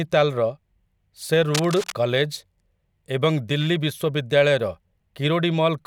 ନୈନୀତାଲ୍‌ର 'Sherwood college' ଏବଂ ଦିଲ୍ଲୀ ବିଶ୍ୱବିଦ୍ୟାଳୟର କିରୋଡ଼ୀମଲ